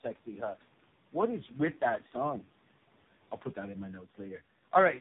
sexy hook. What is with that song? I'll put that in my notes later. All right,